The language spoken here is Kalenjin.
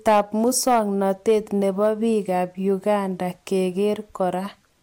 tab musoknotet nebo bik kap Uganda keker kora.